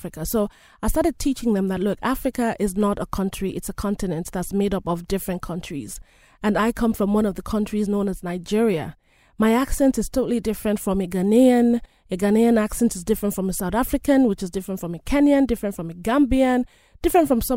Africa? So I started teaching them that look, Africa is not a country, it's a continent that's made up of different countries. And I come from one of the countries known as Nigeria. My accent is totally different from a Ghanaian. A Ghanaian accent is different from a South African, which is different from a Kenyan, different from a Gambian, different from someone